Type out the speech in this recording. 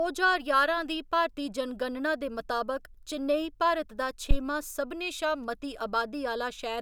ज्हार ञारां दी भारतीय जनगणना दे मताबक चेन्नई भारत दा छेमा सभनें शा मती आबादी आह्‌ला शैह्‌र